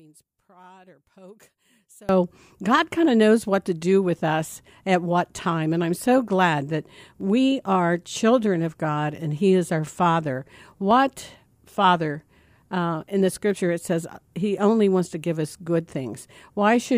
means prod or poke. So God kind of knows what to do with us at what time. And I'm so glad that we are children of God and He is our Father. What Father? Uh, in the scripture, it says he only wants to give us good things. Why should